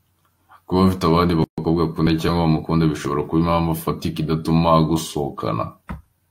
Kuba afite abandi bakobwa akunda cyangwa bamukunda, bishobora kuba impamvu ifatika idatuma agusohokana.